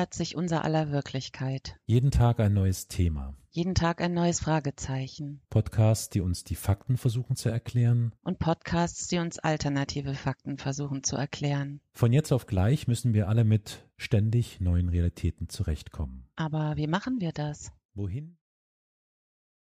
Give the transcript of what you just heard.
sich unser aller Wirklichkeit. Jeden Tag ein neues Thema. Jeden Tag ein neues Fragezeichen. Podcasts, die uns die Fakten versuchen zu erklären. Und Podcasts, die uns alternative Fakten versuchen zu erklären. Von jetzt auf gleich müssen wir alle mit ständig neuen Realitäten zurechtkommen. Aber wie machen wir das? Wohin mit dem Gefühl der